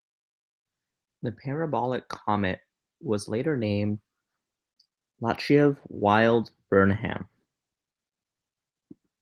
The parabolic comet was later named "Latyshev-Wild-Burnham".